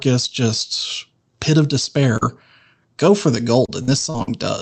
darkest, just pit of despair, go for the gold, and this song